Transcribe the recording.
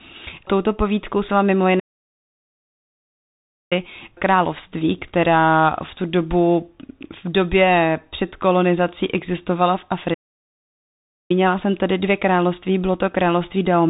Touto povídkou jsem vám mimo jiné tedy království, která v tu dobu, v době před kolonizací existovala v Africe. Zmínila jsem tady dvě království, bylo to království Daome